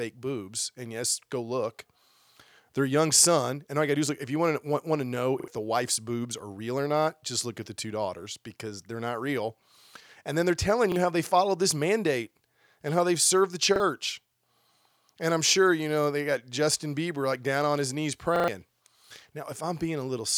fake boobs, and yes, go look. Their young son, and all I gotta do is look. If you want to want, want to know if the wife's boobs are real or not, just look at the two daughters because they're not real. And then they're telling you how they followed this mandate and how they've served the church. And I'm sure you know they got Justin Bieber like down on his knees praying. Now, if I'm being a little